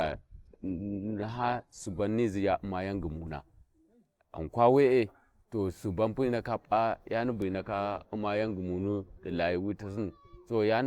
ga naha Subau niza ya uma ya ghumuna ghankwa wee to suban pu hi ndaka p'a yani buhi ndaka umma di layuwi tasinu to yani